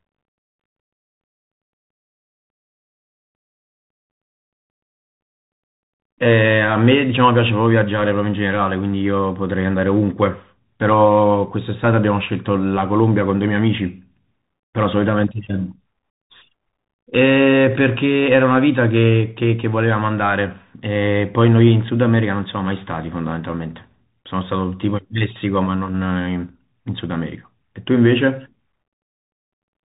E a me, diciamo, piace proprio viaggiare proprio in generale, quindi io potrei andare ovunque. Però quest'estate abbiamo scelto la Colombia con due miei amici. Però solitamente cioè, Eh, perché era una vita che, che- che volevamo andare. E poi noi in Sud America non siamo mai stati, fondamentalmente. Sono stato tipo in Messico, ma non eh, in in Sud America. E tu invece?